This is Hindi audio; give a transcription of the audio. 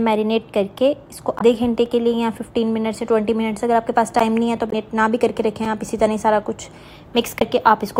मैरिनेट करके इसको आधे घंटे के लिए या 15 मिनट से 20 मिनट्स अगर आपके पास टाइम नहीं है तो आप मैरिनेट ना भी करके रखें आप इसी तरह सारा कुछ मिक्स करके आप इसको